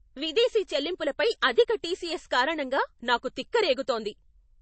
విదేశీ చెల్లింపులపై అధిక టిసిఎస్ కారణంగా నాకు తిక్క రేగుతోంది.